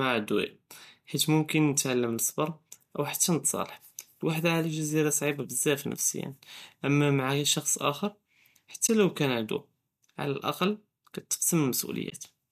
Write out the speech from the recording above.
מע עדיוי, חית מומכין נתעלם אסבר ו חתא נתסאלח, וחדי עג'זירה סעיבה בזאף נפסיא אמה מעאיה אישי אחר, חתא לו קאן עדיוי, עלא אלאקל קתתסם אלמס'וליות.